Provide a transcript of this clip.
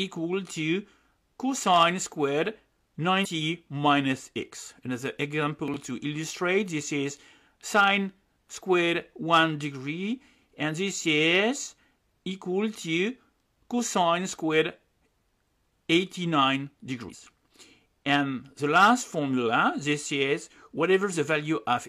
equal to cosine squared 90 minus x. Another example to illustrate this is sine squared 1 degree and this is equal to cosine squared 89 degrees. And the last formula, this is whatever the value of